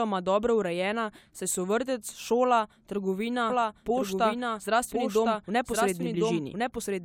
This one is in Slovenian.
dobro urejena, saj so vrtec, šola, trgovina, pošta, zdravstveni dom v neposredni bližini.